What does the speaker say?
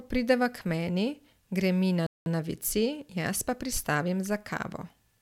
prideva k meni, gre Mina na vece, jaz pa pristavim za kavo.